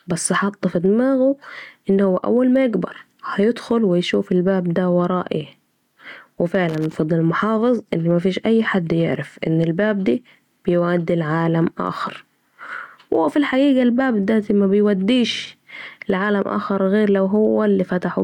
بس حط في دماغه ان هو أول ميكبر هيدخل و يشوف الباب ده وراه ايه، وفعلاً فضل محافظ أن مفيش اي حد يعرف أن الباب ده بيودي لعالم آخر ، و هو في الحقيقة الباب ده مبيوديش لعالم أخر غير لو هو الي فتحه